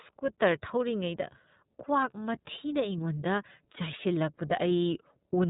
scooter ꯊꯧꯔꯤꯉꯩꯗ ꯀ꯭ꯋꯥꯛ ꯃꯊꯤꯅ ꯑꯩꯉꯣꯟꯗ ꯆꯥꯏꯁꯤꯜꯂꯛꯄꯗ ꯑꯩ